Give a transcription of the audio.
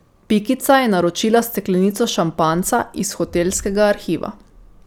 Pikica je naročila steklenico šampanjca iz hotelskega arhiva.